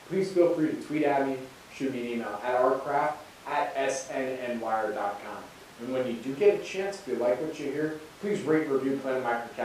please feel free to tweet at me, shoot me an email at rkraft at snnwire.com. And when you do get a chance, if you like what you hear, please rate and review Planet Microcap